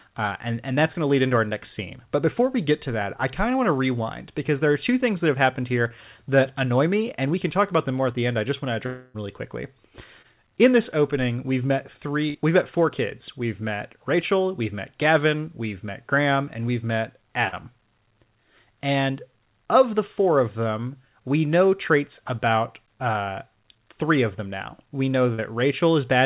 Uh, and and that's going to lead into our next scene. But before we get to that, I kind of want to rewind because there are two things that have happened here that annoy me, and we can talk about them more at the end. I just want to address really quickly. In this opening, we've met three, we've met four kids. We've met Rachel, we've met Gavin, we've met Graham, and we've met Adam. And of the four of them, we know traits about uh, three of them now. We know that Rachel is bad